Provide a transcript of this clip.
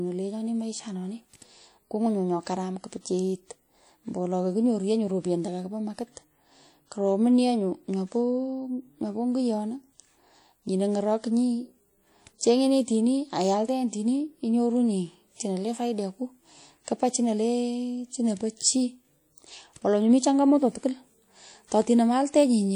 nyu lenyoni, maishanoni, kungwon nyo karam kupichiyit ombowolo kakinyoru yee ropyen tu makit. Karomun yee nyu nyopo nyiyon nyino ny’orokinyi. cheny’nenyi otini ayuteenyi otini inyorunyi chino le faideku kupa chino lee, chino po chi. Wolo nyo mi changamato tukwol, totine meyaltenyi